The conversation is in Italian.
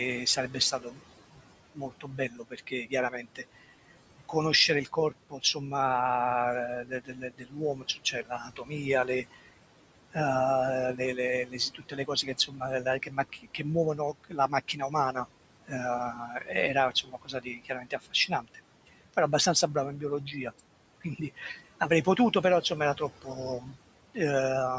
sarebbe stato molto bello perché chiaramente conoscere il corpo, insomma, eh, de- de- dell'uomo, c- cioè l'anatomia, le, eh, le- le- le- tutte le cose che, insomma, la- che, macch- che muovono la macchina umana, eh, era insomma qualcosa di chiaramente affascinante. Poi era abbastanza bravo in biologia, quindi Avrei potuto, però insomma era troppo eh,